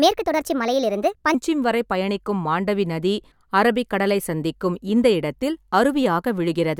மேற்குத் தொடர்ச்சி மலையிலிருந்து பன்சிம் வரை பயணிக்கும் மாண்டவி நதி அரபிக் கடலை சந்திக்கும் இந்த இடத்தில் அருவியாக விழுகிறது.